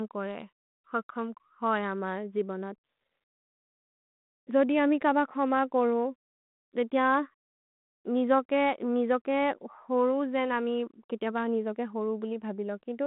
कोरे। हखम् होइ अमर् जिबोनत्। जोदिउ अमि कबक् खम कोरो। जे ते निजोके निजोके होरु जोदिउ जेन् अमि कितब निजोके होरु बोले भबिलो।